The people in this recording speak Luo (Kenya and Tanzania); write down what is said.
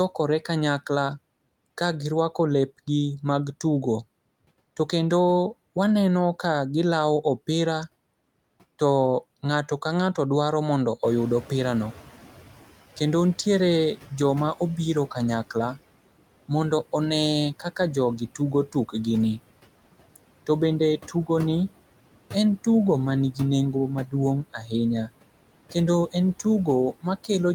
gichokore kanyakla ka girwako lepgi mag tugo, to kendo waneno ka gilawo opira to ng'ato ka ng'ato dwaro mondo oyud opirano, kendo nitiere joma obiro kanyakla mondo one kaka jogi tugo tukgini. To bende tugoni en tugo manigi nengo maduong' ahinya kendo en tugo makelo